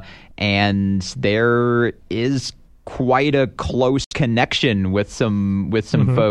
and there is quite a close connection with some with some mm-hmm.